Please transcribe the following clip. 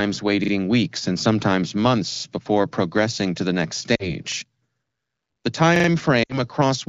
waiting weeks and sometimes months before progressing to the next stage. The time frame across